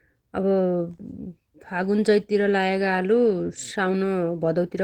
। अब फागुन चैततिर लाएगा आलु साउन भदौतिर